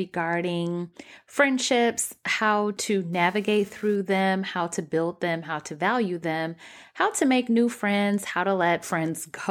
regarding friendships, how to navigate through them, how to build them, how to value them, how to make new friends, how to let friends